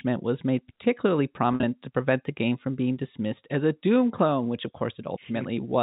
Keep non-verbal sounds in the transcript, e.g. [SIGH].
was made particularly prominent to prevent the game from being dismissed as a Doom clone, which of course it [LAUGHS] ultimately